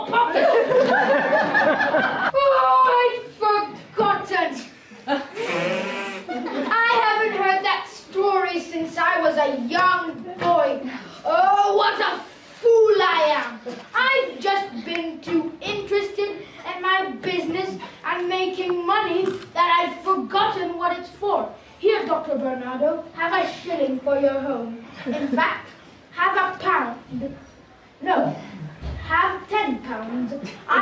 pocket. oh, I'd forgotten. I haven't heard that story since I was a young Dr. Barnardo, have a shilling for your home. In fact, have a pound. No, have ten pounds.